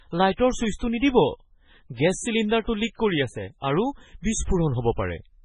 লাইটৰ চুইচটো নিদিব। গেছ চিলিণ্ডাৰটো লিক কৰি আছে আৰু বিস্ফোৰণ হ'ব পাৰে।